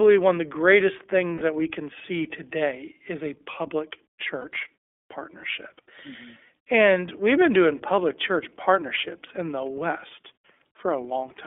believe one of the greatest things that we can see today is a public church partnership. Mm-hmm. And we've been doing public church partnerships in the West for a long time.